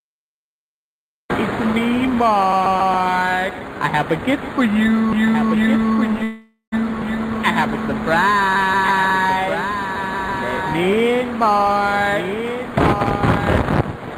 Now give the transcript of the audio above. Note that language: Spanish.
It's me, Mark. I have a gift for you, you, you. I have a surprise. Let me in, Mark.